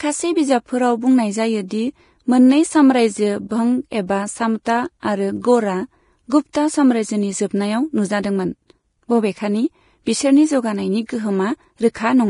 माखासे बिजाबफोराव बुंनाय जायो दि मोन्नै साम्रायजो भंग एबा सामता आरो गौड़आ गुप्ता साम्रायजोनि जोबनायाव नुजादोंमोन, बबेखानि बिसोरनि जौगानायनि गोहोमा रोखा नङा।